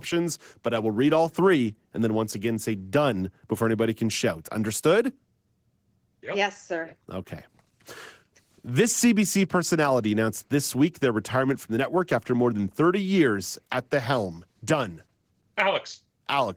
options, but I will read all three and then once again say done before anybody can shout. Understood? Yep. Yes, sir. Okay. This CBC personality announced this week their retirement from the network after more than 30 years at the helm. Done. Alex. Alex.